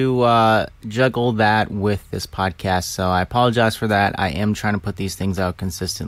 to uh, juggle that with this podcast. So I apologize for that. I am trying to put these things out consistently,